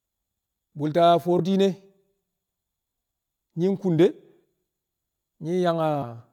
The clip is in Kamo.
bu̱lta fo̱o̱ro̱ diin e nyi̱ kun de̱ nyi̱ yang a